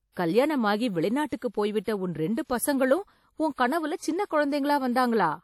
கல்யாணமாகி வெளிநாட்டுக்கு போய்விட்ட உன் ரெண்டு பசங்களும், உன் கனவுல சின்னக் குழந்தைங்களா வந்தாங்களா...